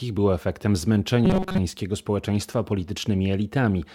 było efektem zmęczenia ukraińskiego społeczeństwa politycznymi elitami.